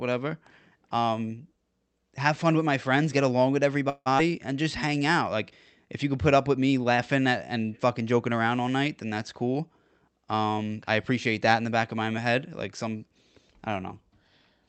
whatever. Um, have fun with my friends, get along with everybody, and just hang out. Like, if you could put up with me laughing at, and fucking joking around all night, then that's cool. Um, I appreciate that in the back of my head. Like, some, I don't know.